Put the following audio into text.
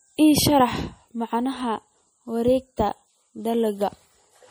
ii sharax macnaha wareegtada dalagga